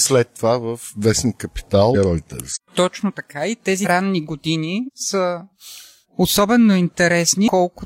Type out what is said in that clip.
след това в Вестник Капитал Reuters. Точно така и тези най-ранни години са особено интересни,